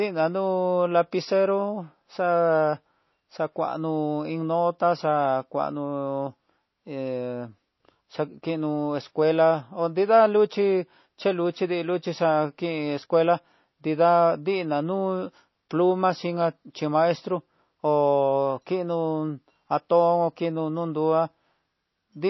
dina nu lapicero, xa xakuno iin notá xa kueno hé xa keno escuela hó nida luxhi, che luxhi de luxhi xa'á kin escuela nrida niná nú, pl a xhinka iin maestro ho kino aton nino nonduá